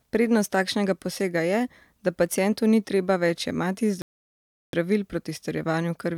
Prednost takšnega posega je, da pacientu ni treba več jemati zdravil proti strjevanju